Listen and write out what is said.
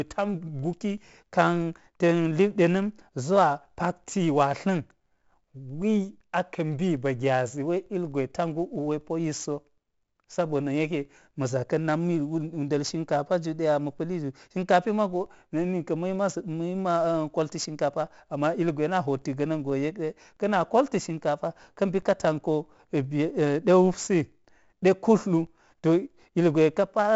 ta nguki kanten lip ɗena̱m, zuwa paktia̱ watla̱n, we aka̱ mbi ba gyazi we ilgwe ta nguk wu we poyiti so, sabona̱ yeke ma̱ zaka̱n na̱k mil wunda̱l mil shinkafaju ɗe a pa̱liju, shinkafe mago na̱k nin ka̱n ma̱ yi ma-a̱-a̱-kolti shinkafa ama ilgwe na hwolti ganan go yek ɗe ka̱ na kolti shinkafa ka mbi katanko ɗe wupsi ɗe kutl wu to ilgwe ka fara